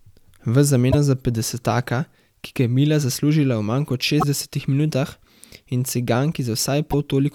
V zameno za petdesetaka, ki ga je Mila zaslužila v manj kot šestdesetih minutah in ciganki za vsaj pol toliko